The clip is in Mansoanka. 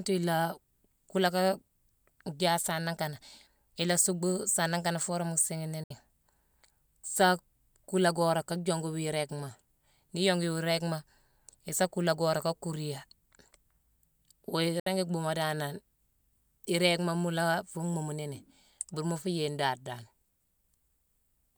antere ilaa kuulé ka jaa saane nangh kanane, ila suuckbu saane nangh kanane foo worama siighi nini, saa kuula gora ka jongu wii réégma. Nii yongu wuu réégma, isa kuula gora ka kuuru ya. Woo iringi bhuumo danane iréégma mu la fuu mhuumu nini, mburu mu fuu yéye ndaade dan